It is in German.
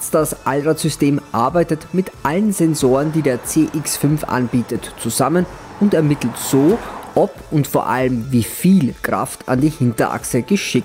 Mazdas Allradsystem arbeitet mit allen Sensoren, die der CX5 anbietet, zusammen und ermittelt so, ob und vor allem wie viel Kraft an die Hinterachse geschickt